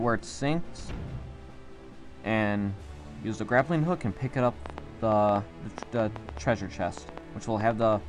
where it sinks, and use the grappling hook and pick it up the, the, the treasure chest, which will have the